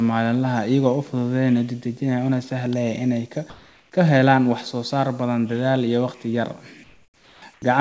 maalinlaha ah iyagoo fududeeya, dedejiya, una sahlaya inay ka helaan waxsoosaar badan dadaal iyo waqti yar.